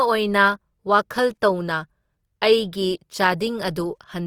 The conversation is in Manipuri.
ꯑꯣꯏꯅ ꯋꯥꯈꯜ ꯇꯧꯅ ꯑꯩꯒꯤ ꯆꯥꯗꯤꯡ ꯑꯗꯨ